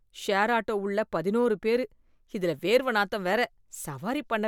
share auto உள்ள பதினோரு பேரு, இதுல வேர்வை நாத்தம் வேற, சவாரி பண்ணவே